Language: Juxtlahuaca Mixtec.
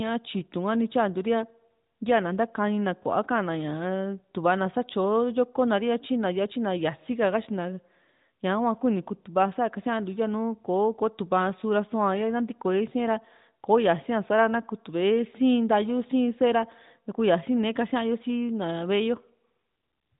a tyitu´n ni tyantiuri´a yana ntakanina kua ka´an na ñaa tuvaa na satyo yoko na ri ra tyina yá´a tyina ra yasi ka katyina ra ñahua kuni kutuva sa´a kasiantiu yaa nùù kotu´va sura su sua nantiko yo isiaera kò´o yasi´a sa´ra na kutuva´e sii ntayu sii sá´e ra kuu yane kasiaa yo si na ve´e yo